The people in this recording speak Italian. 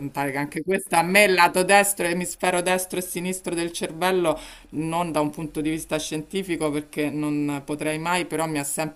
prefrontale, che anche questa a me il lato destro, emisfero destro e sinistro del cervello, non da un punto di vista scientifico, perché non potrei mai, però mi ha sempre